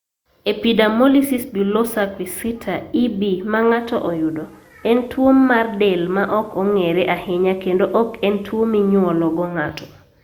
Epidermolysis bullosa acquisita (EB ma ng'ato oyudo) en tuwo mar del ma ok ong'ere ahinya kendo ok en tuwo minyuolo go nga'to.